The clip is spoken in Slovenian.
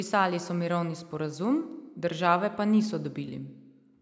Podpisali so mirovni sporazum, države pa niso dobili.